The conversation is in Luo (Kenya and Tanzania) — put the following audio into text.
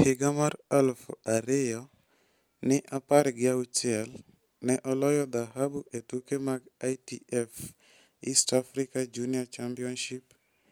higa mar aluf ariyo ni apar gi auchiel, ne oloyo dhahabu e tuke mag ITF East Africa junior championship